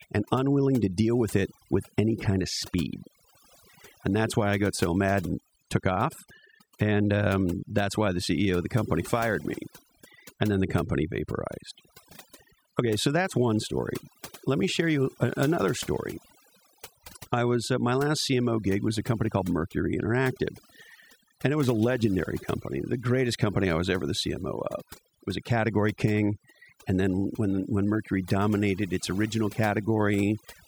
and unwilling to deal with it with any kind of speed. And that's why I got so mad took off. And um, that's why the CEO of the company fired me. And then the company vaporized. Okay, so that's one story. Let me share you a- another story. I was uh, my last CMO gig was a company called Mercury Interactive, and it was a legendary company, the greatest company I was ever the CMO of. It was a category king, and then when when Mercury dominated its original category,